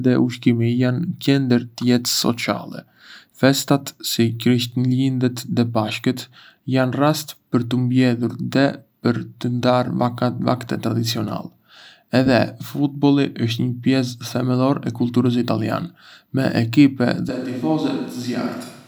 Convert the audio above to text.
dhe ushqimi janë në qendër të jetës sociale. Festat, si Krishtlindjet dhe Pashkët, janë raste për t'u mbledhur dhe për të ndarë vakte tradicionale. Edhé, futbolli është një pjesë themelore e kulturës italiane, me ekipe dhe tifozë të zjarrtë.